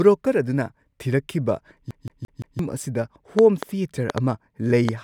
broker ꯑꯗꯨꯅ ꯊꯤꯔꯛꯈꯤꯕ ꯌꯨꯝ ꯑꯁꯤꯗ ꯍꯣꯝ ꯊꯤꯌꯦꯇꯔ ꯑꯃ ꯂꯩ ꯍꯥꯏꯕ